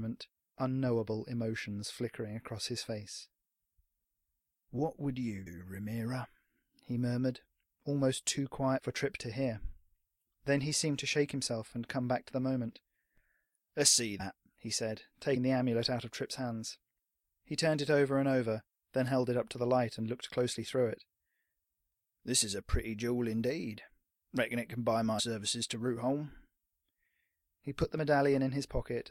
moment, unknowable emotions flickering across his face. What would you do, Ramira? he murmured, almost too quiet for Tripp to hear. Then he seemed to shake himself and come back to the moment. Let's see that, he said, taking the amulet out of Tripp's hands. He turned it over and over, then held it up to the light and looked closely through it. This is a pretty jewel indeed. Reckon it can buy my services to home. He put the medallion in his pocket